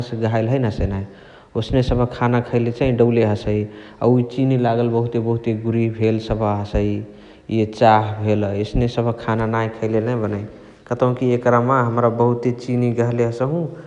गहाइली हैने हसइ नाही । ओस्ने सबहा खाना खैले चै डौले हसइ । अ उअ चिनी लागल बहुते बहुते गुरिहा भेल सबह हसइ, इय चाह भेल एस्ने सबहा खान नाही खैले नै बनइ । कतौकी एकरमा हमरा बहुते चिनी गहले हसहु ।